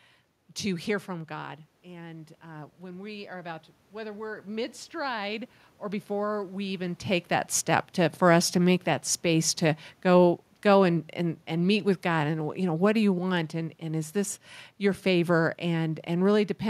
to hear from God. And uh, when we are about to, whether we're mid stride or before we even take that step to for us to make that space to go go and and and meet with God and you know what do you want and and is this your favor and and really depend